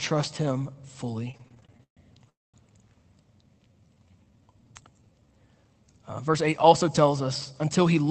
trust him fully. Uh, verse 8 also tells us until he